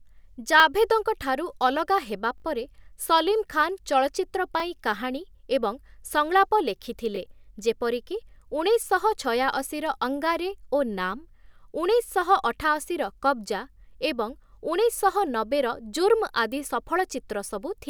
ଜାଭେଦଙ୍କ ଠାରୁ ଅଲଗା ହେବା ପରେ ସଲିମ ଖାନ ଚଳଚ୍ଚିତ୍ର ପାଇଁ କାହାଣୀ ଏବଂ ସଂଳାପ ଲେଖିଥିଲେ, ଯେପରିକି ଉଣେଇଶଶହ ଛୟାଅଶୀର 'ଅଙ୍ଗାରେ' ଓ 'ନାମ୍‌', ଉଣେଇଶଶହ ଅଠାଅଶୀର 'କବ୍‌ଜା' ଏବଂ ଉଣେଇଶଶହ ନବେର 'ଜୁର୍ମ' ଆଦି ସଫଳ ଚିତ୍ର ସବୁ